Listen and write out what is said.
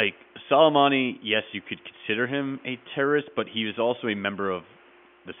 Like Soleimani, yes, you could consider him a terrorist, but he was also a member of the